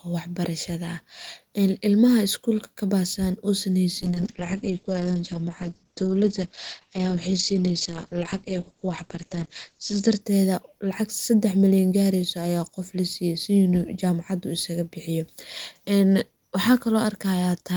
wax barashada. Een ilmaha iskullka ka basaan oo san haysanin lacag ay ku aadaan jamacad, dawladda ayaa waxey sineysaa lacag ay ku wax bartaan ,sidaas darteetda lacag seddex malyan gareyso ayaa qof la siiye inuu jamacad uu isaga bixiyo. Waxaan kaloo arkaya